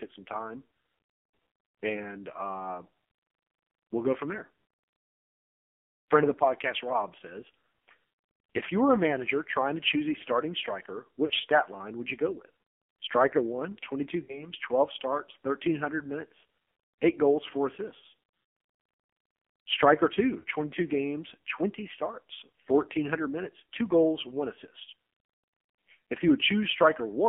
took some time. And uh, We'll go from there. Friend of the podcast, Rob says, if you were a manager trying to choose a starting striker, which stat line would you go with? Striker one, 22 games, 12 starts, 1,300 minutes, eight goals, four assists. Striker two, 22 games, 20 starts, 1,400 minutes, two goals, one assist. If you would choose striker